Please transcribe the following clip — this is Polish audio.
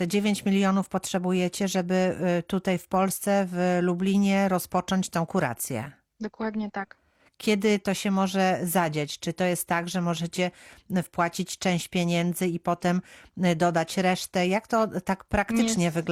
te 9 milionów potrzebujecie, żeby tutaj w Polsce, w Lublinie rozpocząć tą kurację? Dokładnie tak. Kiedy to się może zadziać? Czy to jest tak, że możecie y, wpłacić część pieniędzy i potem y, dodać resztę? Jak to tak praktycznie niestety,